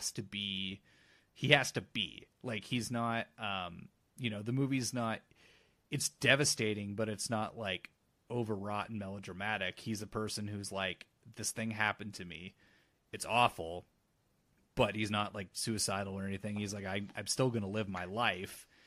to be, he has to be like he's not, um, you know, the movie's not, it's devastating, but it's not like overwrought and melodramatic. He's a person who's like, this thing happened to me, it's awful, but he's not like suicidal or anything. He's like, I, I'm still gonna live my life,